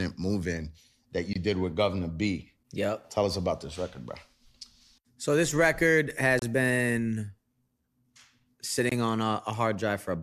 It Moving that you did with GAWVI. Yep. Tell us about this record, bro. So this record has been sitting on a, a hard drive for